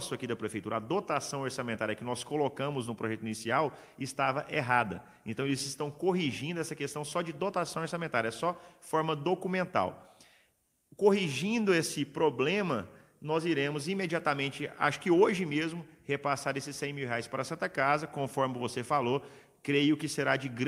aqui da Prefeitura. A dotação orçamentária que nós colocamos no projeto inicial estava errada. Então, eles estão corrigindo essa questão só de dotação orçamentária, é só forma documental. Corrigindo esse problema, nós iremos imediatamente, acho que hoje mesmo, repassar esses 100 mil reais para a Santa Casa, conforme você falou, creio que será de